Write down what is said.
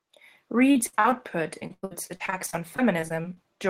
Reed's output includes attacks on feminism,